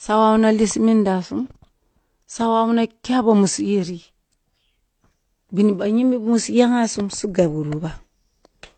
sa wawu na dasu sa wawu na kya bamu suyeri bini bah nyinbi mu su nyagh asum su gab wuru ba,